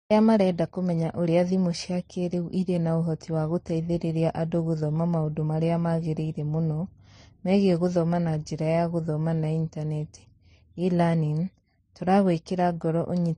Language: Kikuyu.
Arĩa marenda kũmenya ũrĩa thimũ cia kĩĩrĩu irĩ na ũhoti wa gũteithĩrĩria andũ gũthoma maũndũ marĩa magĩrĩire mũno megiĩ gũthoma na njĩra ya gũthoma na Intaneti (e-Learning),tũragwĩkĩra ngoro